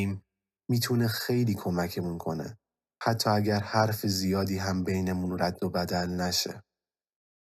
میتونه خیلی کمکمون کنه. حتی اگر حرف زیادی هم بینمون رد و بدل نشه.